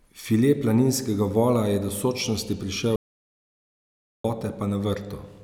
File planinskega vola je do sočnosti prišel lepote pa na vrtu.